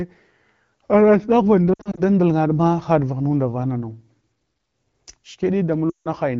Ana suɗaghwa dan ndul ngaɗma haɗ vunda vananmu. Shikeɗi da mulwana hai